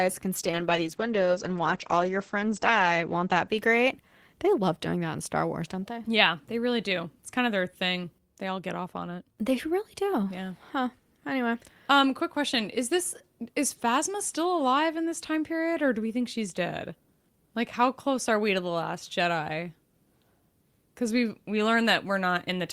can stand by these windows and watch all your friends die. Won't that be great? They love doing that in Star Wars, don't they? Yeah, they really do. It's kind of their thing. They all get off on it. They really do. Yeah. Huh. Anyway. Um, quick question. Is this is Phasma still alive in this time period or do we think she's dead? Like how close are we to the last Jedi? Cuz we we learned that we're not in the